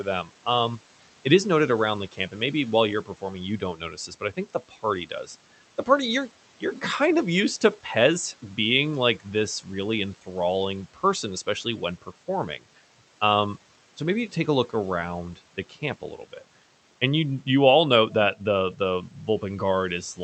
them. Um, it is noted around the camp, and maybe while you're performing, you don't notice this, but I think the party does. The party, you're you're kind of used to Pez being like this really enthralling person, especially when performing. Um, so maybe you take a look around the camp a little bit. And you you all note that the the Vulpin guard is